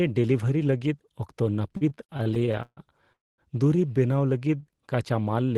delivery ᱞᱟᱹᱜᱤᱫ ᱚᱠᱛᱚ ᱱᱟᱹᱯᱤᱛ ᱟᱞᱮᱭᱟᱜ ᱫᱩᱨᱤᱵ ᱵᱮᱱᱟᱣ ᱞᱟᱹᱜᱤᱫ ᱠᱟᱸᱪᱟᱢᱟᱞ